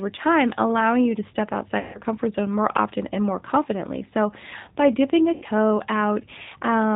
time, allowing you to step outside comfort zone more often and more confidently consistently. So, by dipping a toe out, um,